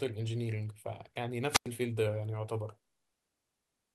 انجينيرنج ف يعني الفيلد يعني يعتبر